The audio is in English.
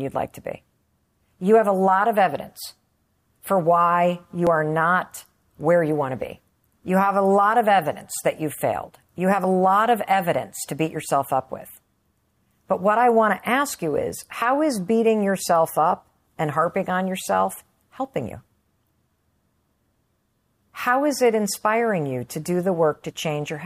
you'd like to be, you have a lot of evidence for why you are not where you want to be. You have a lot of evidence that you failed. You have a lot of evidence to beat yourself up with. But what I want to ask you is how is beating yourself up and harping on yourself helping you? How is it inspiring you to do the work to change your